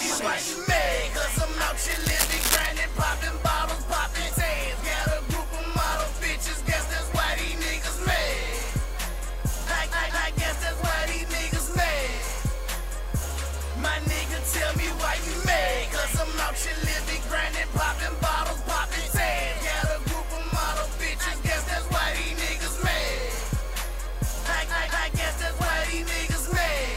me what you made, cause I'm out here living, grinding.